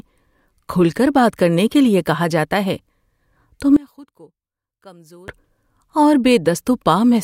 کھل کر بات کرنے کے لیے کہا جاتا ہے تو میں خود کو کمزور اور بے دست و پا